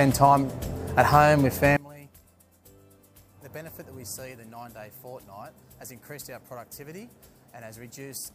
time at home with family. The benefit that we see in the nine day fortnight has increased our productivity and has reduced